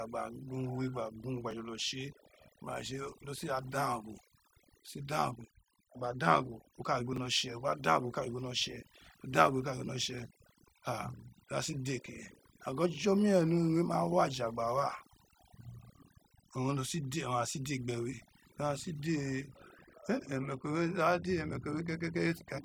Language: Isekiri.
gba gun urun we gba jọlọ gun, gba tse dọ si ra dagho gbe dangho o ka ri gin o wino tse. o gba dangho o gba ri gin o winọ tse. o dangho dangho o ni gin a dasi de ki a gin ọbọ miren urun wi wa wu ajo gba wa owun a si gbe, iyemeriko we da de iyemeeiko kékéké éé si ka